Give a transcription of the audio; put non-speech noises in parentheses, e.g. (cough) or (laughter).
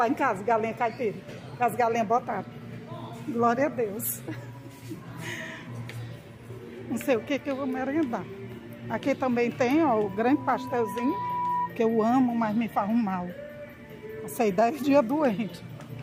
lá em casa, galinha caipira. As galinhas botaram. Glória a Deus. (laughs) Não sei o que que eu vou merendar. Aqui também tem, ó, o grande pastelzinho, que eu amo, mas me faz um mal. Passei dez dias doente.